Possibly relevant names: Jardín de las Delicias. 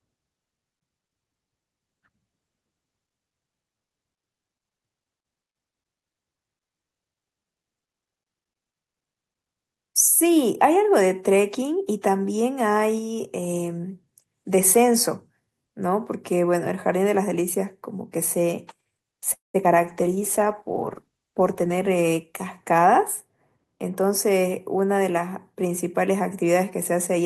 Sí, hay algo de trekking y también hay em, descenso, ¿no? Porque, bueno, el Jardín de las Delicias como que se, se caracteriza por, por tener eh, cascadas. Entonces, una de las principales actividades que se hace ir